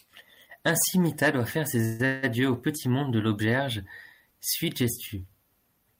Ainsi Mita doit faire ses adieux au petit monde de l'auberge Suigetsu.